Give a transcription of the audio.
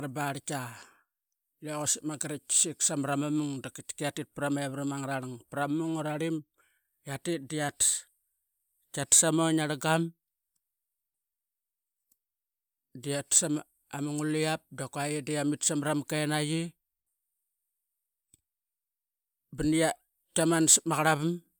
rabarlki lu iya de quasik manget ip kiakisk. Samara mamung dapkiatit kiat prama evaram angarang. Prama mung angararim kiatit diatas oing angarangam diatas ama nguliap dap qua ee deya mit samatana keniyi bania aman sapma qarapka